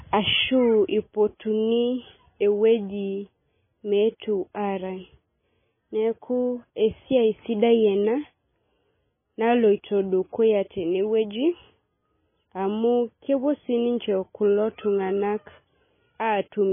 ashu ipotuni ewueji meetu aarany esiai sidaiena naloitoi dukuya tenewueji amu kepuoo sii ninche kulo tung'anak aatum